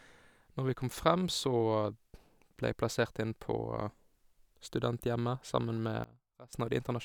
Når vi kom frem, så ble jeg plassert inn på studenthjemmet sammen med resten av de internasjonale